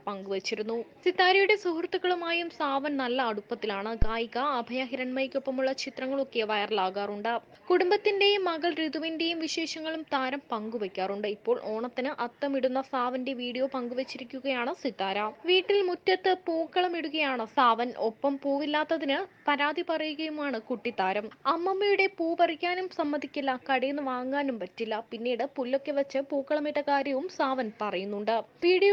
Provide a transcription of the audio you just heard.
പങ്കുവച്ചിരുന്നു സിത്താരയുടെ സുഹൃത്തുക്കളുമായും സാവൻ നല്ല അടുപ്പത്തിലാണ് ഗായിക അഭയ ഹിരൺമയ്ക്കൊപ്പമുള്ള ചിത്രങ്ങളൊക്കെ വൈറലാകാറുണ്ട് കുടുംബത്തിന്റെയും മകൾ ഋതുവിന്റെയും വിശേഷങ്ങളും താരം പങ്കുവയ്ക്കാറുണ്ട് ഇപ്പോൾ ഓണത്തിന് അത്തമിടുന്ന സാവന്റെ വീഡിയോ പങ്കുവച്ചിരിക്കുകയാണ് സിത്താര വീട്ടിൽ മുറ്റത്ത് പൂക്കളം ഇടുകയാണ് സാവൻ ഒപ്പം പൂവില്ലാത്തതിന് പരാതി പറയുകയുമാണ് താരം അമ്മമ്മയുടെ പൂ പറിക്കാനും സമ്മതിക്കില്ല കടയിൽ നിന്ന് വാങ്ങാനും പറ്റില്ല പിന്നീട് പുല്ലൊക്കെ വെച്ച് പൂക്കളമിട്ട കാര്യവും സാവൻ പറയുന്നുണ്ട് വീഡിയോയുടെ